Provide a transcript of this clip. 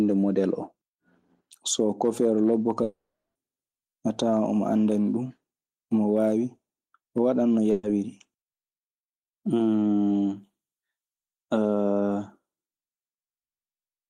innde modeel oo. So o kofeer lobbo kaa a tawan omo anndani ɗun, omo waawi. O waɗan no yaawiri nii.